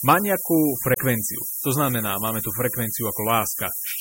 má nejakú frekvenciu. To znamená, máme tu frekvenciu ako láska,